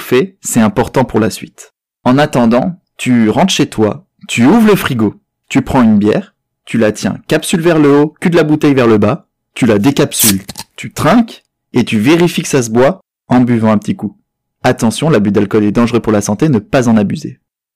chauffer, c'est important pour la suite. En attendant, tu rentres chez toi, tu ouvres le frigo, tu prends une bière, tu la tiens capsule vers le haut, cul de la bouteille vers le bas, tu la décapsules, tu trinques et tu vérifies que ça se boit en buvant un petit coup. Attention, l'abus d'alcool est dangereux pour la santé, ne pas en abuser.